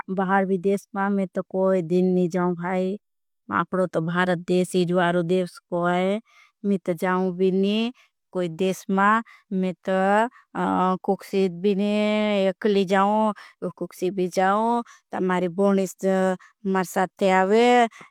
बाहर विदेश में कोई दिन नहीं जाऊँ भाई अपनों तो भारत देशी जो। आरुदेश को है में तो जाऊँ भी नहीं कोई देश में में तो कुछ सीद भी। नहीं एकली जाऊँ कुछ सीद भी जाऊँ मेरे बोनिस मेरे साथे आवे